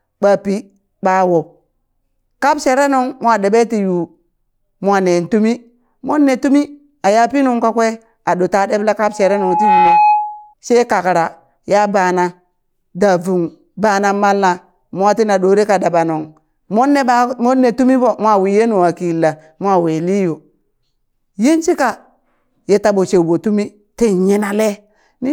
ɓa pi ɓa wub kab sherenung mo ɗeɓe ti yu mo neen tumi mon ne tumi aya pi nungka kwe ata ɗeɓle kap shere nung ti yumo she kakra ya bana da vung banan malna mwa tina ɗore ka daba nung monne bak monne tumiɓo mowi ye nuwakila mo wili yo yinshika ye taɓo sheuɓo tumi ti yinale nin